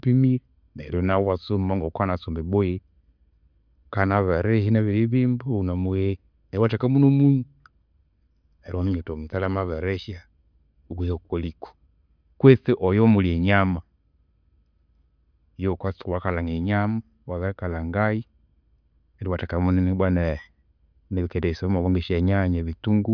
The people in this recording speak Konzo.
inanapimire neru naghu iwatsumba ngoku ghukanatsumba eboilo. Akabya nabirihya nabiribimba ghunamughe neru iwathekamu nomunyu. Neru iwaminya ghuthi omutsele amabirisya iwihaghu okwaliku kwitsi oyo omuli enyama, iyo- ghukatsu ghukakalhanga enyama, wabirikalhangayu, neru iwathekamu ibwane nebikayithayisibawamu ibwa ngesyanyanya, ebitunguru